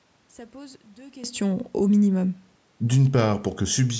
Ça pose deux questions, au minimum. D'une part, pour que